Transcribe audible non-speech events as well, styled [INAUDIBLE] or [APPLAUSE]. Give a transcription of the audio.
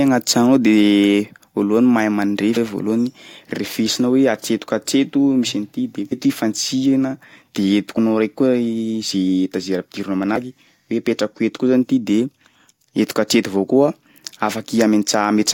agnaty tragno ao de voalohany mahay mandrefy iha voalohany, refesinao hoe hatreto ka hatreto misy an'ity de eto i fantsihana de eto ataonao raiky koa [HESITATION] zay étagère ampidirinao manaraky hoe apetrako eto koa zany ty de eto ka hatreto avao koa afaky amitraha- ametrahako